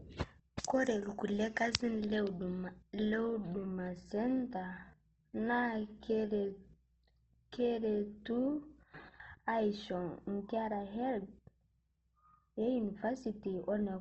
Ore irkulie kasin le huduma centre na keretu aisho nkera health e university one